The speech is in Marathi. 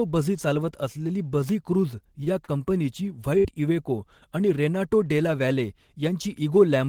बझी चालवत असलेली बझी क्रूझ या कंपनीची व्हाईट इवेको आणि रेनाटो डेला वॅले यांची इगो